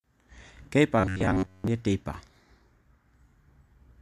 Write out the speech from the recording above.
Keipang' tiang' tena teipa